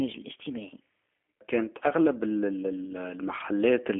الاجتماعي كانت أغلب المحلات اللي